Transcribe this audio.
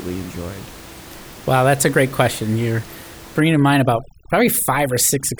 enjoyed. Wow, that's a great question. You're bringing to mind about probably five or six